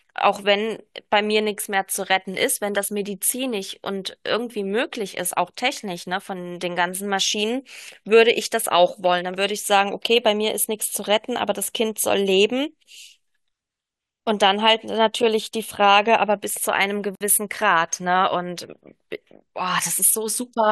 Auch wenn bei mir nichts mehr zu retten ist, wenn das medizinisch und irgendwie möglich ist, auch technisch, ne, von den ganzen Maschinen, würde ich das auch wollen. Dann würde ich sagen, okay, bei mir ist nichts zu retten, aber das Kind soll leben. Und dann halt natürlich die Frage, aber bis zu einem gewissen Grad, ne? Und boah, das ist so super,